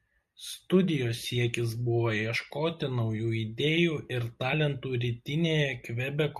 Studijos siekis buvo ieškoti naujų idėjų ir talentų rytinėje Kvebeko